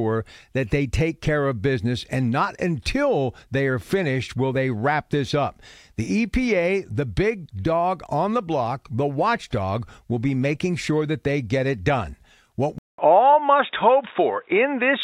that they take care of business, and not until they are finished will they wrap this up. The EPA, the big dog on the block, the watchdog, will be making sure that they get it done. What we all must hope for in this